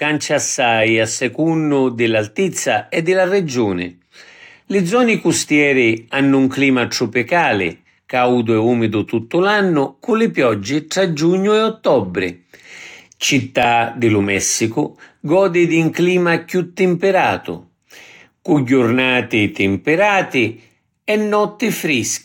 cancia assai a secunnu di l’altizza e di la regiuni. Li zoni custieri hannu ‘n clima trupicali: caudu e umidu tuttu l’annu cu li pioggi tra giugnu e ottobri. Città di lu Messicu godi di ‘n clima chiù timpiratu, cu jurnati timpirati e notti frischi.